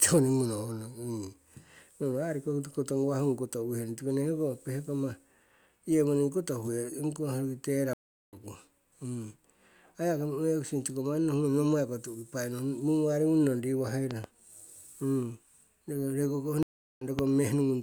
tiwoning monongong nohungong ho aii ong koto ngawah ngung koto uwiherong, tiko nee ho pehkamah yewoning koto huhe ongikoh teramo uruku. Aii ho yaki nommai tu'ki painohung mumaringung nong riwaherong, reko koh roki ho mehnu ngung